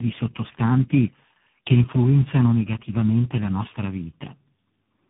sottostanti che influenzano negativamente la nostra vita.